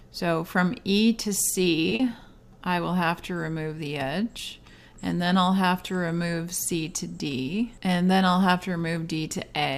So from E to C, I will have to remove the edge. And then I'll have to remove C to D. And then I'll have to remove D to